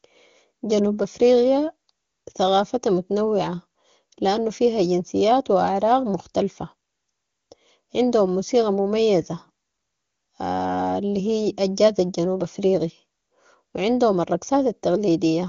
جنوب افريقيا، ثقافتها متنوعة لانو فيها جنسيات و اعراق مختلفة، عندهم موسيقى مميزة اللي هي الجاز الجنوب افريقي و عندهم الرقصات التقليدية،